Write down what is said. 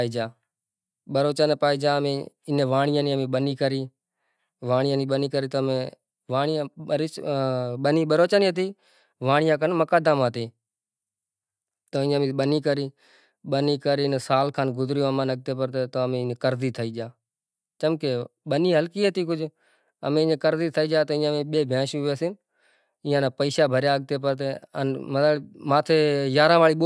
روپیا کلو ویسایو، آبادگار ناں تو نقصان سے۔ ہے آنپڑے کن واہیاں پاشاٹا تو لازمی نقشان باندشاں، اے آگاٹو تو آنپڑی بنیاں میں تھاتو نتھی۔ تو مٹر ای سوٹھی شے سے جیکڈنہں ایئے ناں آگاٹو ہواہوشو تو بئے روپیا مزوری زڑشے ائیں جیکڈہں پاشاٹو